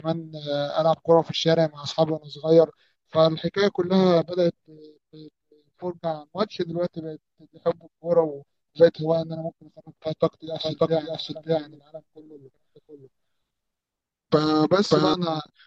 كمان آه، العب كوره في الشارع مع اصحابي وانا صغير فالحكايه كلها بدات آه، بالفرجه على الماتش دلوقتي بقت بحب الكوره لقيت هواية إن أنا ممكن أخرج فيها طاقتي أفصل بيها عن العالم كله والكلام ده كله فبس بقى أنا